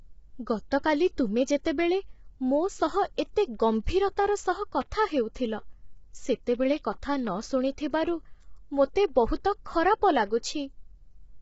ଗତକାଲି ତୁମେ ଯେତେବେଳେ ମୋ ସହ ଏତେ ଗମ୍ଭୀରତାର ସହ କଥା ହେଉଥିଲ, ସେତେବେଳେ କଥା ନ ଶୁଣିଥିବାରୁ ମୋତେ ବହୁତ ଖରାପ ଲାଗୁଛି।